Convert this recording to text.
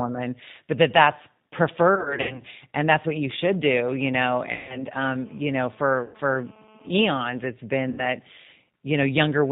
woman, but that that's preferred and and that's what you should do you know and um you know for for eons it's been that you know younger